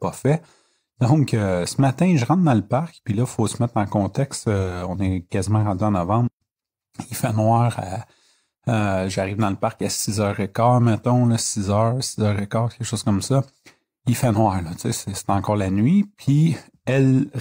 pas fait. Donc, euh, ce matin, je rentre dans le parc, puis là, il faut se mettre en contexte. Euh, on est quasiment rendu en novembre. Il fait noir à euh, j'arrive dans le parc à 6h15, mettons, 6h, 6h15, quelque chose comme ça. Il fait noir, c'est encore la nuit. Puis elle